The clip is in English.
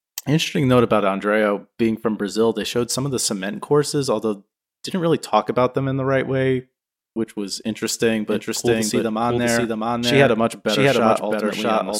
Interesting note about Andrea being from Brazil, they showed some of the cement courses, although didn't really talk about them in the right way, which was interesting, but cool to see them on there. She had a much better shot ultimately on the